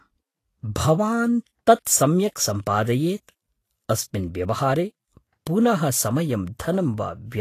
भवान् तत् सम्यक् सम्पादयेत्। अस्मिन् व्यवहारे पुनः समयं धनं वा